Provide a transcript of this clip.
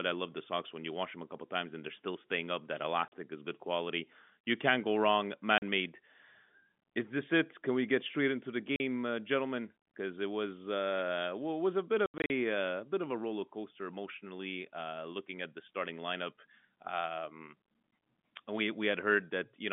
I love the socks when you wash them a couple times and they're still staying up. That elastic is good quality. You can't go wrong. Man made. Is this it? Can we get straight into the game, uh, gentlemen? because it was uh, was a bit of a uh, bit of a roller coaster emotionally. Uh, looking at the starting lineup, um, we we had heard that you